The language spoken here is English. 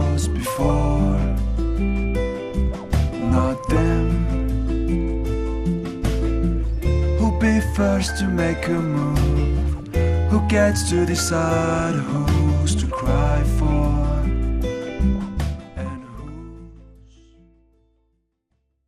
before Not them Who'll be first to make a move who gets to decide who's to cry for?